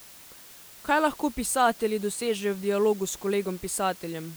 Kaj lahko pisatelji dosežejo v dialogu s kolegom pisateljem?